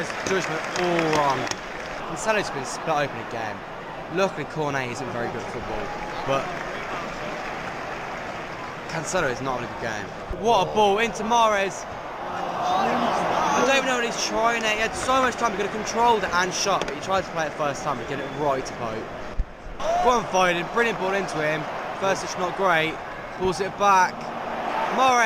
his judgment all wrong. Cancelo's been split open again. Luckily, Cornet isn't very good at football, but Cancelo is not a good game. What a ball into Mahrez. I don't even know what he's trying at. He had so much time. He could have controlled it and shot, but he tried to play it first time. He did it right to Pope. Go on, Foden. Brilliant ball into him. First touch not great. Pulls it back. Mahrez,